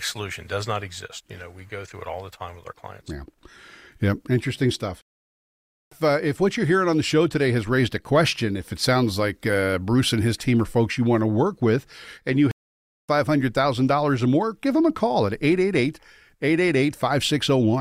solution. Does not exist. You know, we go through it all the time with our clients. Yeah. Yep, interesting stuff. uh, if what you're hearing on the show today has raised a question, if it sounds like uh, Bruce and his team are folks you want to work with, and you five hundred thousand dollars or more, give them a call at 888-888-5601.